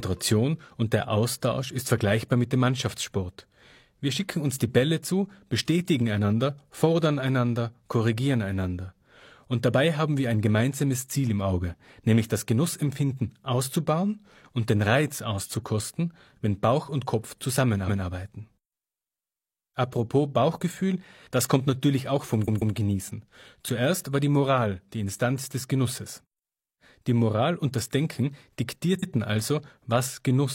Konzentration und der Austausch ist vergleichbar mit dem Mannschaftssport. Wir schicken uns die Bälle zu, bestätigen einander, fordern einander, korrigieren einander. Und dabei haben wir ein gemeinsames Ziel im Auge, nämlich das Genussempfinden auszubauen und den Reiz auszukosten, wenn Bauch und Kopf zusammenarbeiten. Apropos Bauchgefühl, das kommt natürlich auch vom Genießen. Zuerst war die Moral die Instanz des Genusses. Die Moral und das Denken diktierten also, was Genuss